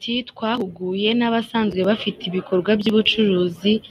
“Twahuguye n’abasanzwe bafite ibikorwa by’ubucuruzi